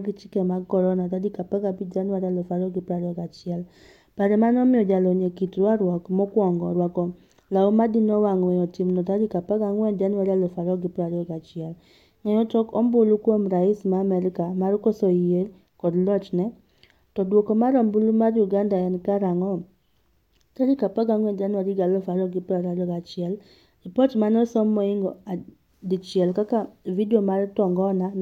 gi chike mag korona' 15 Januari 2021 Paro mane omiyo jalony e kit rwakruok mokwongo rwako law madino wang' weyo timno tarik 14 januari 2021. Ng'eyo tok ombulu kuom rais ma Amerka mar koso yie kod lochne? To duoko mar ombulu mar uganda en karang'o?14 Januari 2021Lipot mane osom mohingo 1 kaka video mar tongona ne